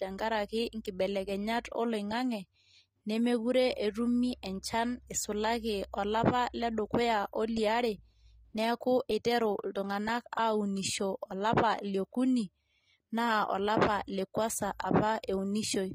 tenkaraki inkibelekenyat oloing'ang'e neemukure etumi enchan nisulaki tolapa le dukuya oliare, neeku eiteru iltunganak aairemisho olapa liokuni, naa olapa lekuasa apa eiremishoi.